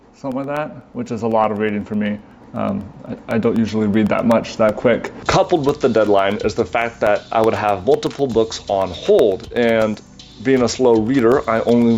something like that, which is a lot of reading for me. Um, I, I, don't usually read that much that quick. Coupled with the deadline is the fact that I would have multiple books on hold, and being a slow reader, I only